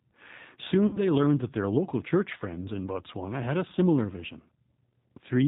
Soon learned that their local church friends in Botswana had a similar vision. Three